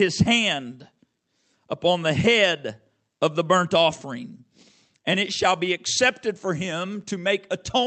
his hand upon the head of the burnt offering and it shall be accepted for him to make atonement